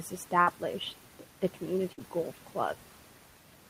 established the Community Golf Club.